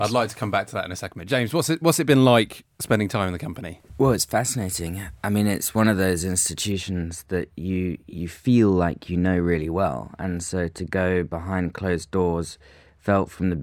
I'd like to come back to that in a second. James, what's it what's it been like spending time in the company? Well, it's fascinating. I mean, it's one of those institutions that you you feel like you know really well, and so to go behind closed doors felt from the